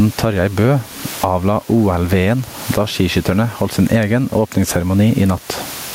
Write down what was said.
Tarjei Bø avla "OL-veden" da skiskytterne holdt sin egen åpningsseremoni i natt.